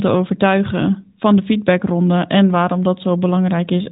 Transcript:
te overtuigen van de feedbackronde en waarom dat zo belangrijk is en